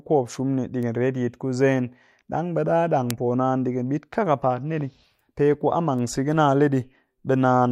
kop shun ni ɗigin retyit ku zen ɗang ɓe ɗa ɗang po naan ɗigin ɓit kakapaat ndee ni, pe ku a mang sigi na a le ɗii ɓe naan